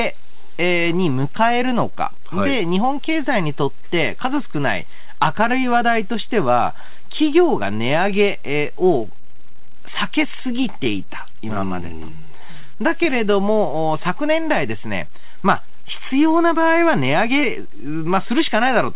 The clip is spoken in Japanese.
げに迎えるのか。はい、で、日本経済にとって数少ない明るい話題としては、企業が値上げを避けすぎていた、今までと。だけれども、昨年来ですね、まあ、必要な場合は値上げ、まあ、するしかないだろうと、